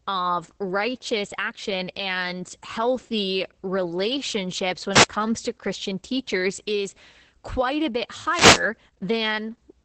of righteous action and healthy relationships when it comes to Christian teachers is quite a bit higher than